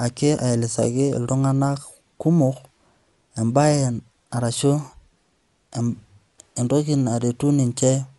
ake aelezaki iltung'anak kumok embae arashu entoki naretu ninche